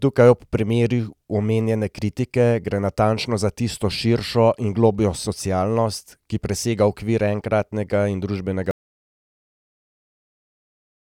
tukaj, ob primeru omenjene kritike, gre natančno za tisto širšo in globljo socialnost, ki presega okvir enkratnega družbenega